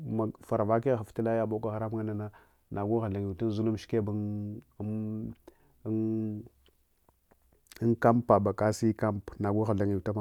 farava keh fitina boko hram nganna nagu ghtha yintun zullum shukeb ankampa bakasi kamp nagu ghtha yetameche